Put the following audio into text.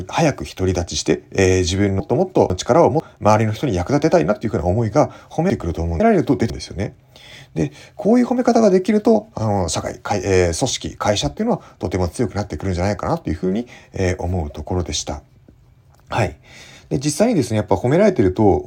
早く独り立ちして、えー、自分の力をもっともっと周りの人に役立てたいなっていうふうな思いが褒められると出てくると思うんですよね。でこういう褒め方ができるとあの社会会、えー、組織会社っていうのはとても強くなってくるんじゃないかなっていうふうに、えー、思うところでした。はい。で実際にですねやっぱ褒められてると